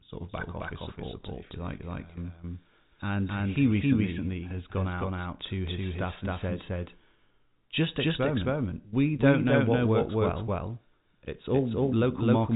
sort of back office support, if you like. Um, and he recently has gone out to his staff and said, just experiment. We don't know what works well. It's all local